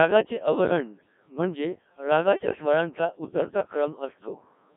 रागाचे अवऱ्हण म्हणजे रागाच्या स्वरांचा उतरता क्रम असतो.